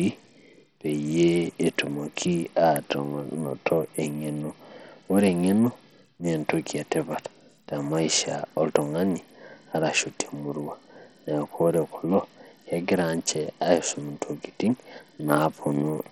peyie etumoki aanoto engeno. ore engeno naa entoki etipat oleng te maisha oltungani, arashu te murua. naa ore kulo kegiraa ninche aisum intokitin naapuonu